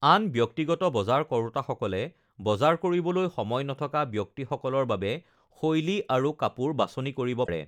আন ব্যক্তিগত বজাৰ কৰোঁতাসকলে বজাৰ কৰিবলৈ সময় নথকা ব্যক্তিসকলৰ বাবে শৈলী আৰু কাপোৰ বাছনি কৰিব পাৰে৷